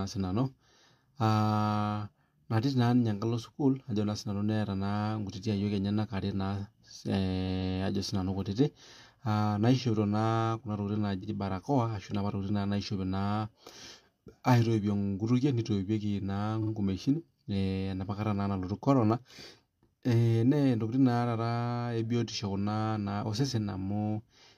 natii sininye enkalo sukul ajo sinanu neeta nkutitik ayiol enyenak are ajo na sinanu kutitik naishopito kuna tokitin naji barakoa ashu kuna tokitin aitoipie nkutukie enaapa kata nalotu korona na ntokitin ebiotisho kuna osesen amu